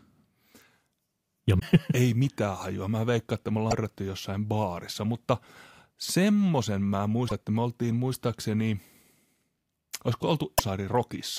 Ja Ei mitään hajua. Mä veikkaan, että me ollaan pörrätty jossain baarissa, mutta semmosen mä muistan, että me oltiin muistaakseni, olisiko oltu Ilosaari Rokissa.